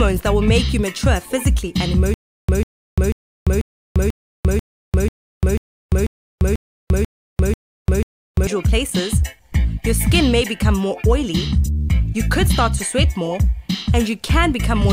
that will make you mature physically and emotionally. unusual places. Your skin may become more oily. You could start to sweat more. And you can become more